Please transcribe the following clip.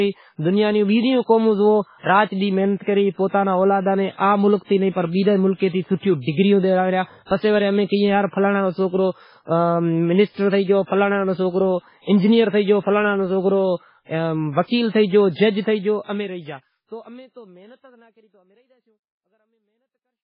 وکیل تھے گیو جج تھےگیو امیں رہی جیا تو امیں تو محنت ناں کری تو امیں رہی